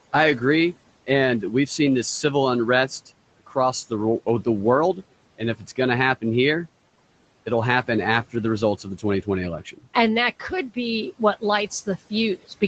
I agree. And we've seen this civil unrest across the, the world. And if it's going to happen here, It'll happen after the results of the 2020 election. And that could be what lights the fuse